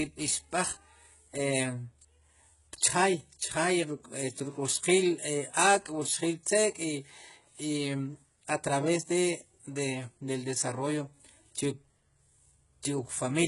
chajaay kay ruk' wur rxqiil ak'wur xqiil tzeek' i a traves de del desarrollo chi chuwuk familia